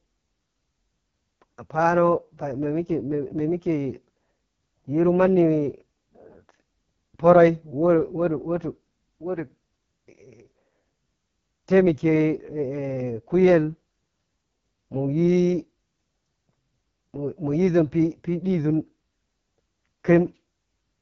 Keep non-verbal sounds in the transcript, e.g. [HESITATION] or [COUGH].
pano pa mammike memike yiro mann porroi wo wutti- wo wutti wo wutti taimige [HESITATION] kuyel muyi-mu-yi muyi-mu-yi, ȝun fi ɓi ɗi ȝun [UNINTELLIGIBLE]